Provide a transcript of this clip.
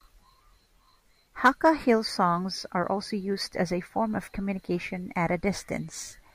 Hakka hill songs are also used as a form of communication at a distance.